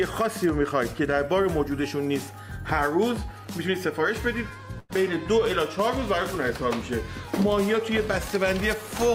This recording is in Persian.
خاصی رو میخواید که در بار موجودشون نیست هر روز میتونید سفارش بدید بین دو الی چهار روز براتون ارسال میشه ماهی ها توی بسته‌بندی فوق